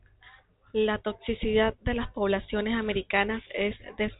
La toxicidad de las poblaciones americanas es